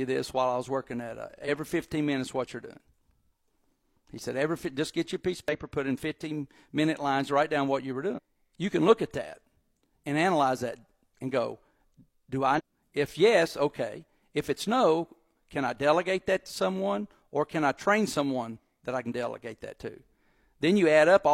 this while I was working at uh, every 15 minutes what you're doing. He said, every just get your piece of paper, put in 15 minute lines, write down what you were doing. you can look at that and analyze that and go, do I If yes, okay. If it's no, can I delegate that to someone or can I train someone that I can delegate that to? Then you add up